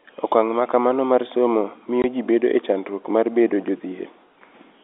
Okang� ma kamano mar somo miyo ji bedo e chandruok mar bedo jodhier.